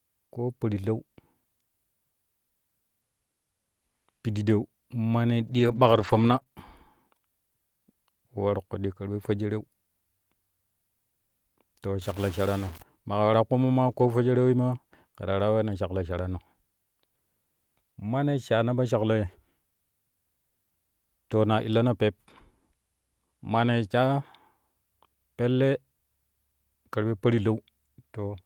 koo parkau pididou mane ɗiyo ɓak ti fomma we war ƙoɗɗi karɓe fwejereu to shaklo sharano ma warak kpumu ma ko fwejereu maa ke ta waraa weeno shuƙlo sharano nane shano po shakloi to na illono pep mane sha pelle karɓe parlau to.